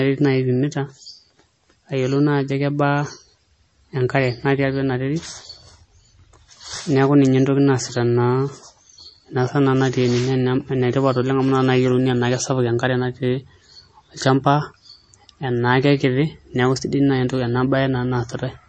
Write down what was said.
terit ipimita aayiolou naa ajo kebaa enkare natii ena terit neeku ninye entoki naasita naa ena tasat natii ene naa enetipat oleng' amu nakata naa eyiolouni enaa kesapuk enkare olchamba enaa kekiti, neeku sidai naai ena baye naa naasitai.